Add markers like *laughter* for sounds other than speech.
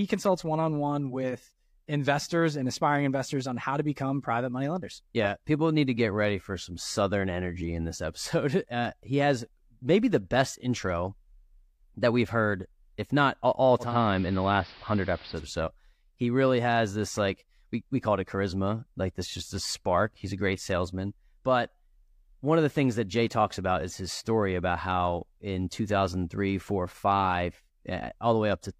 consults one on one with investors and aspiring investors on how to become private money lenders. Yeah, people need to get ready for some Southern energy in this episode. *laughs* Uh, he has maybe the best intro that we've heard, if not all time, in the last 100 episodes or so. He really has this, like, we, we call it charisma, like this just a spark. He's a great salesman, but one of the things that Jay talks about is his story about how in 2003, 4, 5, all the way up to